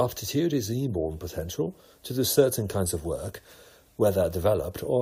Aptitude is inborn potential to do certain kinds of work whether developed or